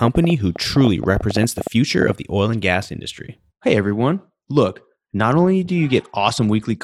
company who truly represents the future of the oil and gas industry. Hey everyone, look, not only do you get awesome weekly